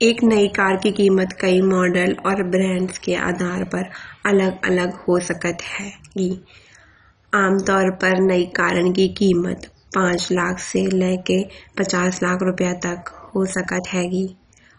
एक नई कार की कीमत कई मॉडल और ब्रैंड्स के आधार पर अलग अलग हो सकत है। आमतौर पर नई कारन की कीमत पाँच लाख से लाके पचास लाख रुपया तक हो सकत हेगी।